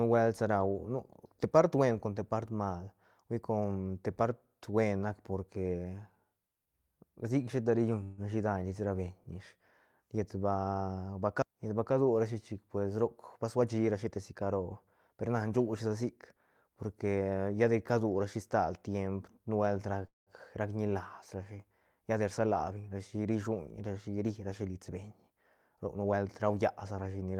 nubuelt sa ra te part buen con te part mal hui com te part buen nac porque sic sheta ri guñrashi daiñ lis ra beñ ish llet ba ba cadurashi chic pues roc ba suashirashi te si caro per na shuuch sa sic porque lla de cadurashi stal tiemp nubuelt rac ñilas rashi lla de rsa la beñ rashi rishuuñ rashi ri ra shi lits beñ roc nubuelt raulla rashi ni